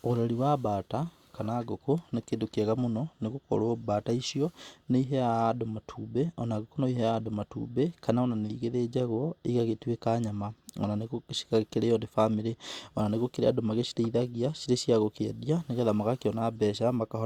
Ũreri wa mbata kana ngũkũ nĩ kĩndũ gĩa bata mũno, nĩ gũkorwo mbata icio nĩ iheaga andũ matumbĩ, ona ngũku no iheaga andũ matũmbĩ, kana ona nĩigĩthĩnjagwo igagĩtuĩka nyama ona nĩguo cigakĩrĩo ni bamĩrĩ. Ona nĩ gũkĩrĩ andũ magĩcirĩithagia ciĩ cia gũkĩendia nĩ getha magakĩona mbeca makahota